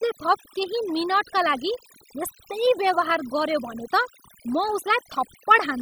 उसले थप केही मिनटका लागि यस्तै व्यवहार गऱ्यो भने त म उसलाई थप्पड